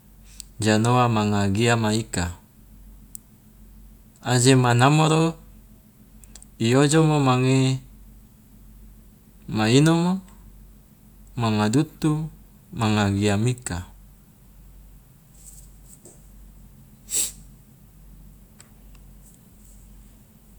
ja noa manga giama ika. Aje ma namoro i ojomo ma ngi ma inomo manga dutu manga giamika.